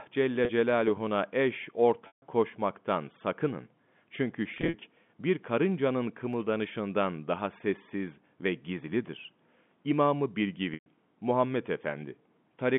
Celle Celaluhu'na eş ortak koşmaktan sakının. Çünkü şirk bir karıncanın kımıldanışından daha sessiz ve gizlidir. İmamı Bilgivi, Muhammed Efendi,